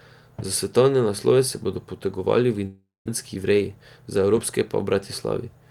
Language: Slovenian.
Za svetovne naslove se bodo potegovali v italijanski Ivreji, za evropske pa v Bratislavi.